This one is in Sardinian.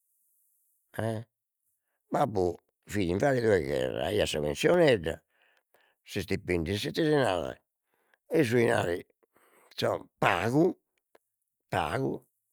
e, babbu fit invalidu 'e gherra, aiat sa pensionedda, s'istipendiu in s'ite si narat e su 'inari pagu pagu,